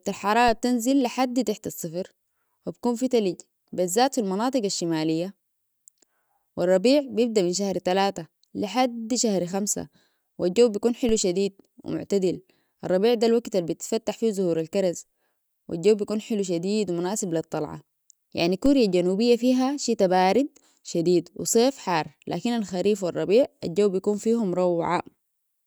الحرارة تنزل لحدي تحت الصفر وبيكون في تلج بذات في المناطق الشمالية والربيع بيبدأ من شهر تلاته لحد شهر خمسه والجو بيكون حلو شديد ومعتدل الربيع ده الوقت اللي بيتفتح فيه زهور الكرز والجو بيكون حلو شديد ومناسب للطلعة يعني كوريا الجنوبية فيها الشتاء بارد شديد والصيف حار لكن الخريف والربيع الجو بيكون فيهم روعاء